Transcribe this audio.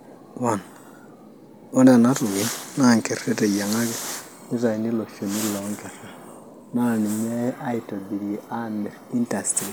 Ore enatoki, naa enker eteyiang'aki nitaini ilo shoni lonkerra. Naa ninye eyai aitobirie amir industry